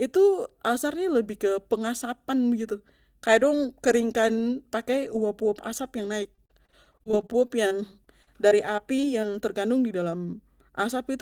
itu asarnya lebih kek pengasapan begitu kaya dong keringkan pake uap uap asap yang naik uap uap yang dari api yang terkandung di dalam asap